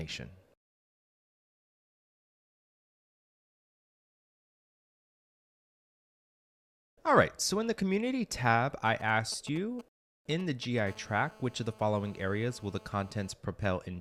All right, so in the community tab, I asked you in the GI tract, which of the following areas will the contents propel